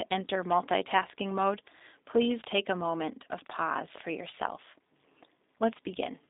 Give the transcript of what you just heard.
to enter multitasking mode, please take a moment of pause for yourself. Let's begin.